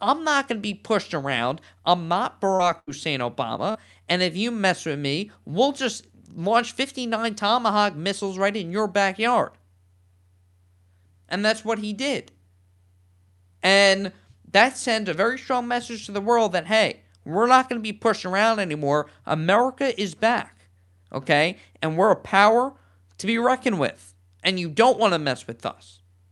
I'm not going to be pushed around. I'm not Barack Hussein Obama. And if you mess with me, we'll just launch 59 Tomahawk missiles right in your backyard. And that's what he did. And that sends a very strong message to the world that, hey, we're not going to be pushed around anymore. America is back, okay? And we're a power to be reckoned with. And you don't want to mess with us.